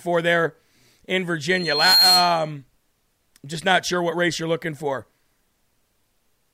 for there in Virginia? La- um, just not sure what race you're looking for.